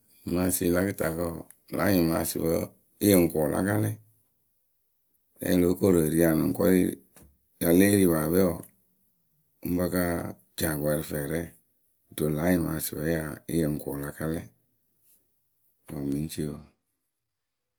Nyɩmaasɩ la kɨtakǝ wǝǝ la anyɩmaasɩpǝ yɨŋ kʊʊ la ka lɛ. Rɛ lóo koru eri anɔkɔrɩ ya lée ri paape wǝǝ, ŋ pa ka ja agɔɛ rɨ fɛɛrɛ kɨto la anyɩmaasɩpǝ yɨ ŋ kʊʊ la ka lɛ. Wǝǝ mɨ ŋ cii wǝǝ.